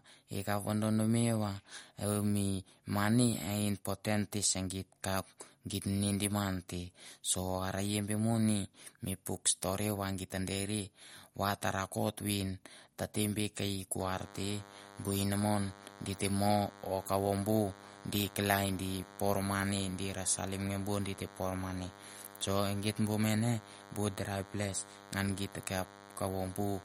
i kap vodondome va evoi mi mani a importnat se geit kakauk, geit nidim ngan te. So are i be, mo ni mi puk stori va geit ta deria va ta rakot wind va ta te be ki kuar te, bu inamon di te mo o kavo bu di kalai di por mani di ra salim nge bu di te por mani. So e geit bu mene, bu dry ples ngan gi ta kap kovo bu